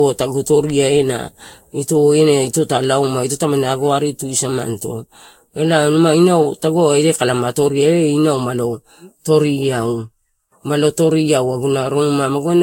tagu toria ena eh ito ta lauma ito tamani ari tu samani elae ma inau tagu eh kae lo toriau are kaina inau malo toria aguna rumai,